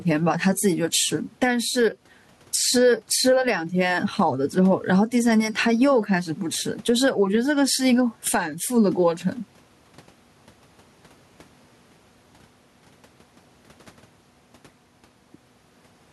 天吧，它自己就吃，但是吃吃了两天好了之后，然后第三天它又开始不吃，就是我觉得这个是一个反复的过程，